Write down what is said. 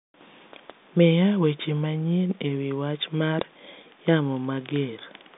miya weche manyien ewi wach mar yamo mager